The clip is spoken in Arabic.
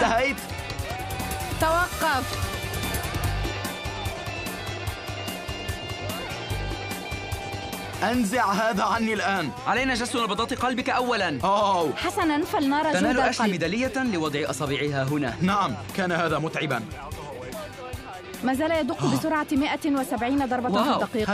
انتهيت؟ توقف أنزع هذا عني الآن علينا جس نبضات قلبك أولاً أوه حسناً فلنرى جهد تنال أشلي ميدالية لوضع أصابعها هنا نعم كان هذا متعباً ما زال يدق آه. بسرعة 170 ضربة واو. في الدقيقة